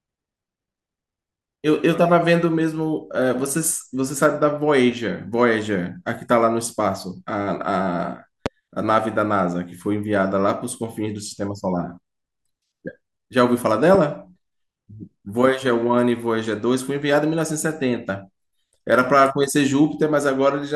Eu, eu tava vendo mesmo. eh, você, você sabe da Voyager, Voyager, a que tá lá no espaço, a, a, a nave da NASA, que foi enviada lá para os confins do Sistema Solar. Já ouviu falar dela? Voyager 1 e Voyager dois foi enviada em mil novecentos e setenta Era para conhecer Júpiter, mas agora eles já